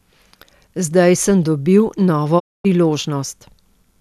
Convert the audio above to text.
Zdaj sem dobil novo priložnost.